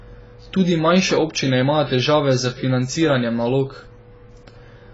Tudi manjše občine imajo težave s financiranjem nalog.